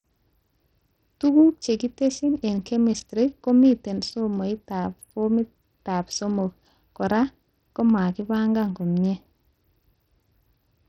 Tuguk chekitesyi eng Chemistry komiten somoitab Form 3, kora komakibangan komie